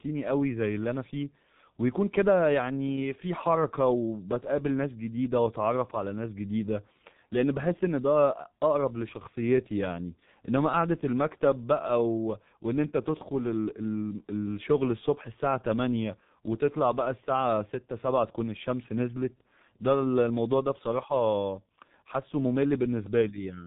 روتيني قوي زي اللي أنا فيه ويكون كده يعني في حركة وبتقابل ناس جديدة وأتعرف على ناس جديدة لأن بحس إن ده أقرب لشخصيتي يعني إنما قعدة المكتب بقى و... وإن أنت تدخل ال... ال... الشغل الصبح الساعة 8 وتطلع بقى الساعة 6 7 تكون الشمس نزلت ده الموضوع ده بصراحة حاسه ممل بالنسبة لي